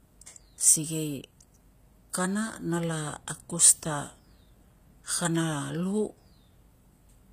sikei kana nala akus ta kana lu.